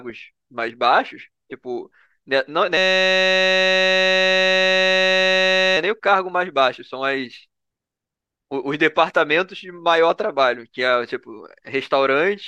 cargos mais baixos, tipo, né, não, não é nem o cargo mais baixo, são as, o- os departamentos de maior trabalho, que é, tipo, restaurante